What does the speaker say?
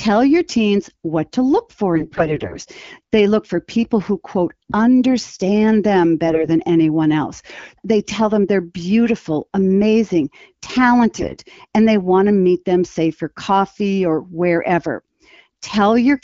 Tell your teens what to look for in predators. They look for people who, quote, understand them better than anyone else. They tell them they're beautiful, amazing, talented, and they want to meet them, say, for coffee or wherever. Tell your